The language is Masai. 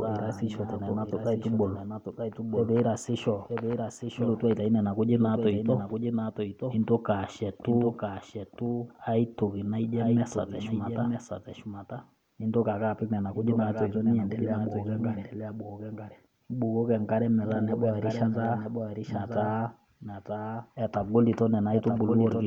metaa eirasishoto nena aitubulu, ore pee eirasisho nilotu aitayu nena kujit naatoito, nintoki ashetu ai toki naijo emeza te shumata, nintoki ake apik nena kujit natoito te shumata nibukoki enkare. Nibukoki enkare metaa nebau erishata nataa etagolito